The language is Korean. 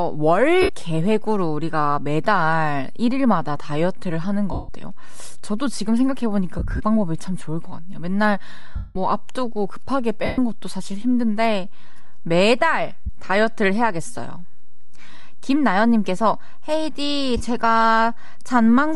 월 계획으로 우리가 매달 1일마다 다이어트를 하는 거 어때요? 저도 지금 생각해보니까 그 방법이 참 좋을 것 같네요. 맨날 뭐 앞두고 급하게 빼는 것도 사실 힘든데 매달 다이어트를 해야겠어요. 김나연님께서 헤이디 제가 잔망